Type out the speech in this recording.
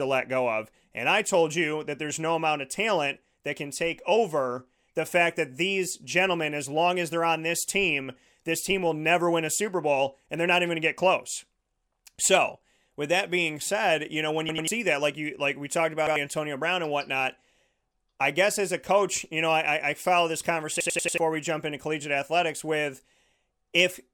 to let go of. And I told you that there's no amount of talent that can take over the fact that these gentlemen, as long as they're on this team, this team will never win a Super Bowl and they're not even going to get close. So, with that being said, you know, when you see that, like you like we talked about Antonio Brown and whatnot, I guess as a coach, you know, I, I follow this conversation before we jump into collegiate athletics with if